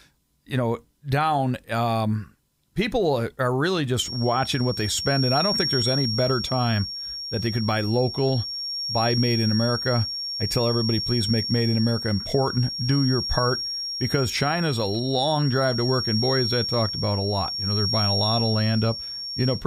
you know down, um, people are really just watching what they spend, and I don't think there's any better time that they could buy local, buy made in America. I tell everybody, please make made in America important. Do your part because China's a long drive to work, and boy, is that talked about a lot. You know, they're buying a lot of land up. You know,